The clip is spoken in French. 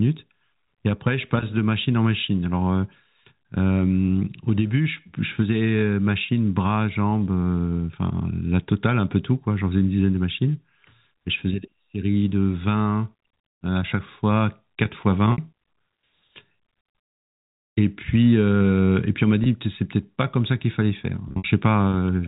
minutes. Et après, je passe de machine en machine. Alors, euh, euh, au début, je, je faisais machine, bras, jambes, euh, enfin, la totale, un peu tout, quoi. J'en faisais une dizaine de machines. Et je faisais des séries de 20 euh, à chaque fois, 4 fois vingt Et puis, euh, et puis on m'a dit, c'est peut-être pas comme ça qu'il fallait faire. Alors, je sais pas, euh,